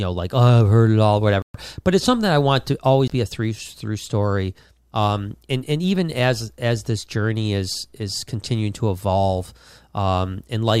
know like oh I've heard it all whatever. But it's something that I want to always be a through through story. Um, and and even as as this journey is is continuing to evolve, um, and life